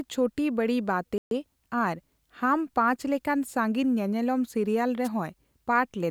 ᱪᱷᱳᱴᱤ ᱵᱚᱲᱤ ᱵᱟᱸᱛᱮ ᱟᱨ ᱦᱟᱢ ᱯᱟᱸᱪ ᱞᱮᱠᱟᱱ ᱥᱟᱺᱜᱤᱧ ᱧᱮᱱᱮᱞᱚᱢ ᱥᱤᱨᱤᱭᱟᱞ ᱨᱮᱦᱚᱸᱭ ᱯᱟᱴᱷ